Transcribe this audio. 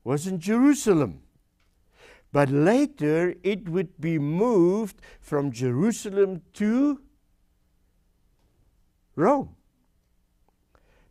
was in Jerusalem. But later it would be moved from Jerusalem to Rome,